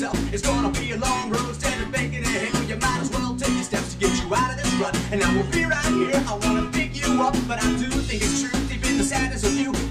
yourself. It's gonna be a long road, standing bacon and hell. You might as well take the steps to get you out of this rut. And I will be right here, I wanna pick you up. But I do think it's true, deep in the sadness of you,